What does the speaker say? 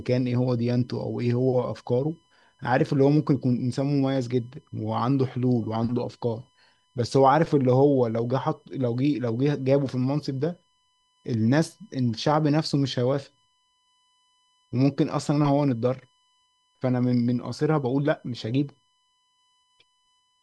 كان ايه هو ديانته او ايه هو افكاره عارف اللي هو ممكن يكون انسان مميز جدا وعنده حلول وعنده افكار بس هو عارف اللي هو لو جه حط لو جه لو جه جابه في المنصب ده الناس الشعب نفسه مش هيوافق وممكن اصلا انا هو نتضرر فانا من من قصرها بقول لا مش هجيب